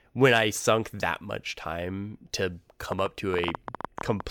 when I sunk that much time to come up to a